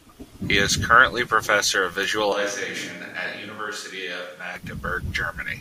He is currently professor of visualization at University of Magdeburg, Germany.